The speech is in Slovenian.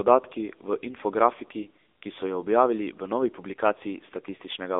podatki v infografiki, ki so jo objavili v novi publikaciji statističnega